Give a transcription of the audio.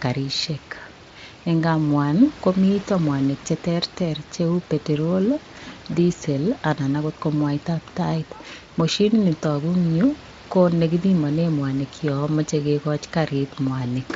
karishek, en kamwan komiten mwanik cherter cheu peterol lii diesel lii anan ako ko mwaitab tai Mashinit niton Mii yuu ko nekipimonen mwanik yon moche kekochi karit mwanik.